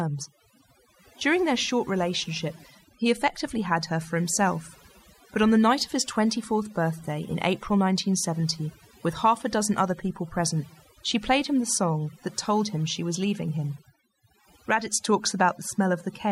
terms. During their short relationship, he effectively had her for himself. But on the night of his 24th birthday in April 1970, with half a dozen other people present, she played him the song that told him she was leaving him. Raditz talks about the smell of the